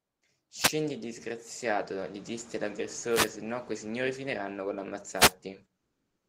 Scendi disgraziato gli disse l’aggressore se no quei signori finiranno coll’ammazzarti.